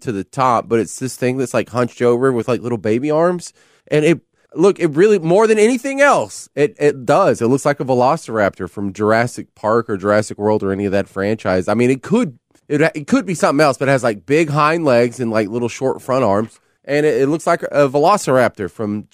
to the top, but it's this thing that's like hunched over with like little baby arms. And it, look, it really, more than anything else, it, it does. It looks like a velociraptor from Jurassic Park or Jurassic World or any of that franchise. I mean, it could, it, it could be something else, but it has like big hind legs and like little short front arms. And it, it looks like a velociraptor from